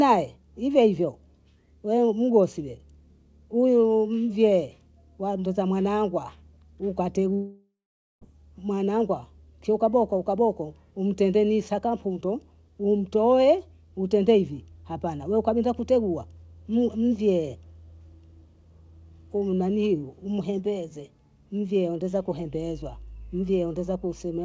naye hivyo hivyo, we mgosi we, huyu mvyee wandota mwanangwa, ukategue, mwanangwa kiu ukaboko ukaboko, umtende nisakamputo, umtoe untendee hivi hapana, we ukabonda kutegua, mvyee umuhegeze, mvyee ongeza kuhegezwa, mvyee ongeza kusema